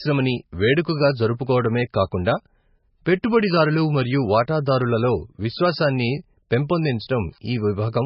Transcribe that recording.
పరిశ్రమని వేడుకగా జరుపుకోవడమే కాకుండా పెట్టుబడిదారులు మరియు వాటాదారులలో విశ్వాసాన్ని పెంపొందించడం ఈ విభాగం